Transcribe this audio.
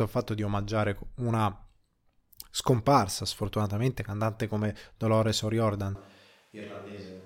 al fatto di omaggiare una scomparsa, sfortunatamente, cantante come Dolores O'Riordan, irlandese,